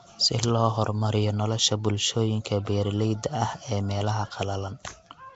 Si loo horumariyo nolosha bulshooyinka beeralayda ah ee meelaha qalalan.